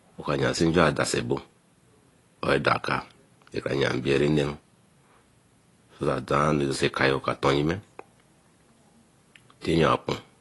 or a darka eka yiya imbea rah neru akayo ka ton. Yime tin ya apon